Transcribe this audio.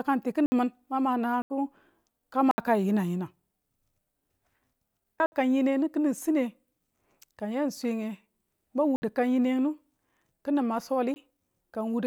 dakan ti kini min. mang ma nanang kiku ka makayi yinang yinang. Ka kan yenenge kini siin ne, ka ng yan swenge ma wudu kan yinengnu kini masoli, kang wudu